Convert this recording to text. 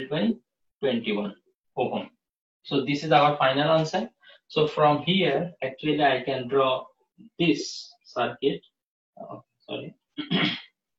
by 21 ohm. So this is our final answer. So from here, actually I can draw this circuit sorry.